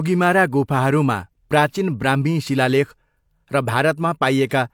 जोगीमारा गुफाहरूमा प्राचीन ब्राह्मी शिलालेख र भारतमा पाइएका